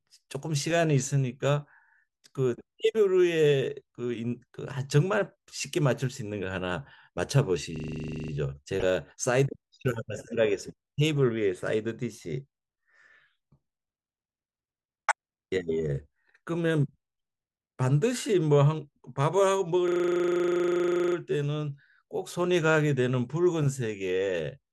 조금 시간이 있으니까 그 테이블 그, 인, 그 아, 정말 쉽게 맞출 수 있는 거 하나 맞춰보시죠. 제가 사이드 디시를 하나 생각했습니다. 테이블 위에 사이드 디시. 예. 그러면 반드시 뭐 한, 밥을 하고 먹을 때는 꼭 손이 가게 되는 붉은색의